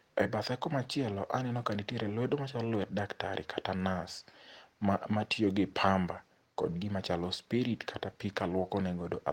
,e bathe kuma chielo aneno ka nitie lwedo moro ma chalo lwet dakatari kata nurse matiyo gi pamba kod gimachalo spirit kata pi kaluokone godo